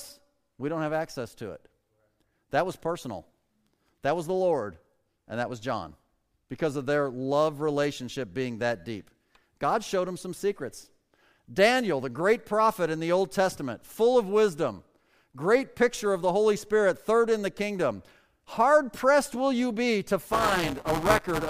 we don't have access to it. That was personal. That was the Lord, and that was John because of their love relationship being that deep. God showed him some secrets. Daniel, the great prophet in the Old Testament, full of wisdom, great picture of the Holy Spirit, third in the kingdom. Hard pressed will you be to find a record